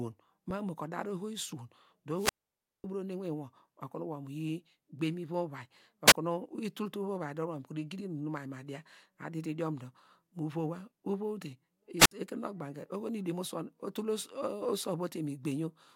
ma omo ka odare eho iswon dor kobrone inwinwor okunu wor mu yi gbe mu ivom uvai okunu uyi tul te ivom val mu yi gidi inum mai ma dia, adite idiom dor mu vowa uvowte ekire nu ogbagne oho nu idomosuwon otule oso- ovu otey mu igbeinyo